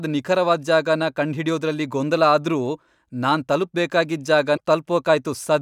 ನಿಖರವಾದ್ ಜಾಗನ ಕಂಡ್ಹಿಡ್ಯೋದ್ರಲ್ಲಿ ಗೊಂದಲ ಆದ್ರೂ, ನಾನು ತಲುಪ್ಬೇಕಾಗಿದ್ ಜಾಗನ ತಲ್ಪೋಕಾಯ್ತು